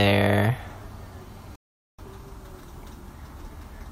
there,